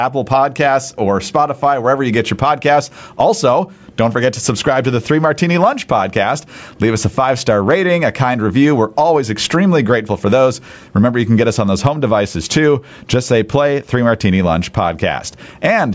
Apple Podcasts or Spotify, wherever you get your podcasts. Also, don't forget to subscribe to the Three Martini Lunch podcast. Leave us a five star rating, a kind review. We're always extremely grateful for those. Remember, you can get us on those home devices too. Just say play Three Martini Lunch podcast. And